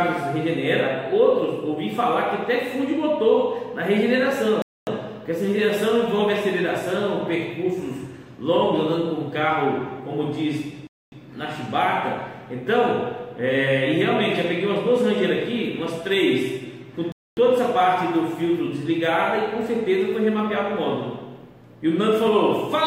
casos, regenera, outros, ouvi falar que até funde motor na regeneração. Porque essa regeneração envolve aceleração, percursos longos, andando com o carro, como diz, na chibata. Então, é, e realmente, eu peguei umas duas Ranger aqui, umas três, com toda essa parte do filtro desligada e com certeza foi remapeado o módulo. E o Nando falou: Fala